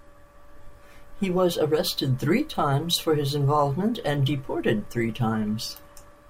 He was arrested three times for his involvement and deported three times.